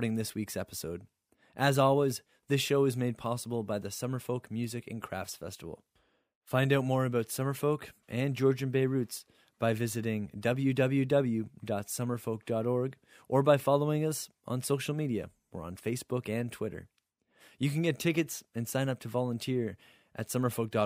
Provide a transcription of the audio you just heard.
this week's episode. As always, this show is made possible by the Summerfolk Music and Crafts Festival. Find out more about Summerfolk and Georgian Bay Roots by visiting www.summerfolk.org or by following us on social media. We're on Facebook and Twitter. You can get tickets and sign up to volunteer at summerfolk.org